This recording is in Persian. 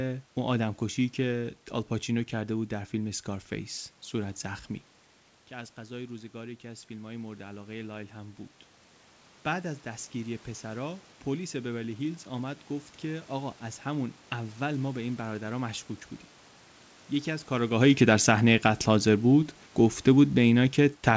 اون آدمکشی که آلپاچینو کرده بود در فیلم سکارفیس صورت زخمی که از غذای روزگار یکی از فیلم های مورد علاقه لایل هم بود بعد از دستگیری پسرا پلیس ببرلی هیلز آمد گفت که آقا از همون اول ما به این برادرها مشکوک بودیم یکی از کارگاهایی که در صحنه قتل حاضر بود گفته بود به اینا که تبلیت